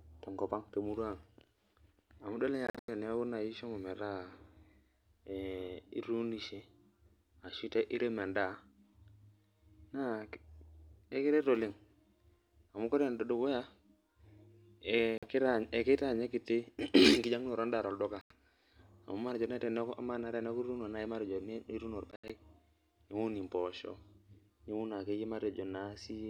tenkopang, temurua aang amu idol ajo tenilonai ishomo metaa ituunishe ashubirem endaa na ekiteret oleng amu ore enedukuya akitaa Nye kiti enkinyangunoto endaa tolduka amu matejo naj teneaku ituuni irpaek niun impoosho niun akeyie matejo akeyie